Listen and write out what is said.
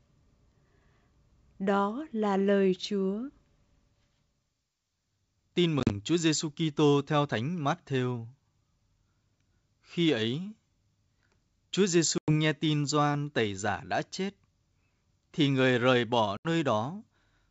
Đó là lời Chúa. Tin mừng Chúa Giêsu Kitô theo Thánh Matthew. Khi ấy, Chúa Giêsu nghe tin Gioan tẩy giả đã chết, thì người rời bỏ nơi đó,